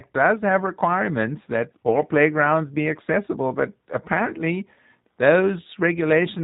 does have requirements that all playgrounds be accessible, but apparently those regulations